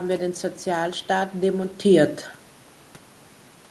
wir den Sozialstaat demontiert.